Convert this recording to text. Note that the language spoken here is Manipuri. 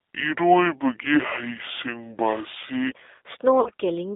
ꯏꯔꯣꯏꯕꯒꯤ ꯍꯩꯁꯤꯡꯕ ꯑꯁꯤ ꯁ꯭ꯅꯣꯔꯀꯦꯂꯤꯡꯒꯤ